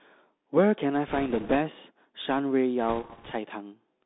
where can I find the best Shan Rui Yao Cai Tang